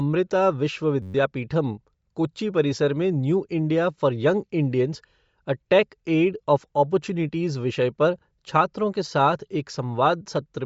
अमृता विश्व विद्यापीठम, कोच्चि परिसर में new India for young Indians a techade of opportunities विषय पर छात्रों के साथ एक संवाद सत्र